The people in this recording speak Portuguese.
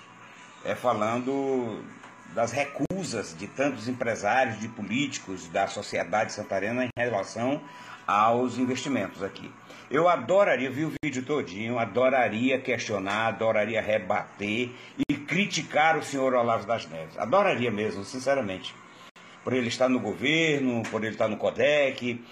é, falando das recusas de tantos empresários, de políticos, da sociedade santarena em relação aos investimentos aqui. Eu adoraria, vi o vídeo todinho, adoraria questionar, adoraria rebater e criticar o senhor Olavo das Neves. Adoraria mesmo, sinceramente. Por ele estar no governo, por ele estar no CODEC,